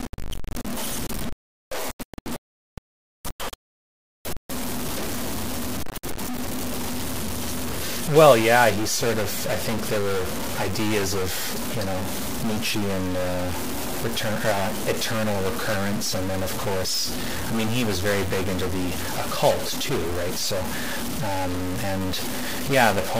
Well, yeah, he sort of. I think there were ideas of you know Nietzsche and uh, return uh, eternal recurrence, and then of course, I mean, he was very big into the occult too, right? So and yeah, the poem